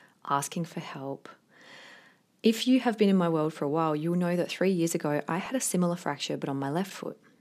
asking for help. If you have been in my world for a while, you'll know that three years ago I had a similar fracture but on my left foot.